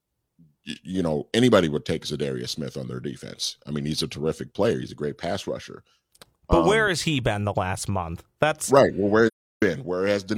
you know, anybody would take Za'Darius Smith on their defense. I mean, he's a terrific player. He's a great pass rusher. But um, where has he been the last month? That's right. Well, where been? Where has